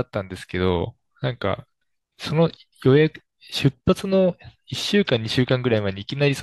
ったんですけど、なんか、その予約、出発の1週間、2週間ぐらい前にいきなりそ